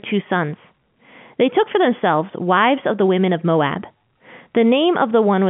two sons. They took for themselves wives of the women of Moab. The name of the one